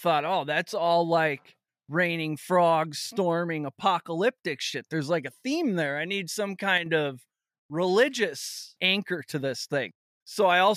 thought, oh, that's all like raining frogs, storming, apocalyptic shit. There's like a theme there. I need some kind of religious anchor to this thing. So I also